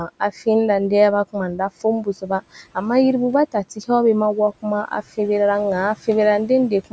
apen nda ndea ba n na fom buzun bakuma nda fom buzun ba, amma yirì bu batati hoa bema wa kuma afenbe ra nghaa afenbe ra nde nde